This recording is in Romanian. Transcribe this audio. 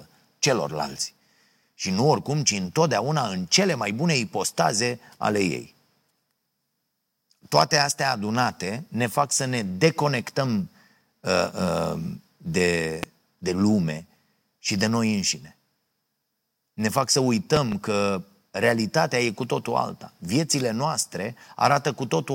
celorlalți și nu oricum, ci întotdeauna în cele mai bune ipostaze ale ei. Toate astea adunate ne fac să ne deconectăm uh, uh, de, de lume și de noi înșine. Ne fac să uităm că realitatea e cu totul alta. Viețile noastre arată cu totul